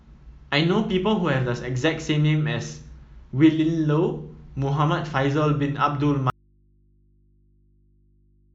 I know people who have the exact same name as Willin Low Muhamad Faisal Bin Abdul Manap